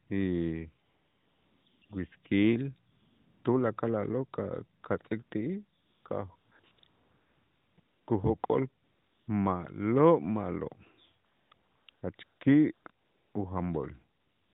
y güisquil tulakal a'lo' ka- katz'ik ti'ij ka' kujok'ol ma'lo' ma'lo', jach ki' ujanb'äl